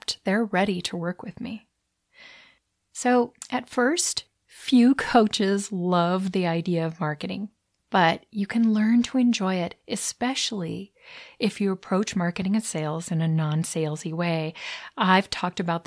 they're ready to work with me. So, at first, few coaches love the idea of marketing, but you can learn to enjoy it, especially if you approach marketing and sales in a non salesy way. I've talked about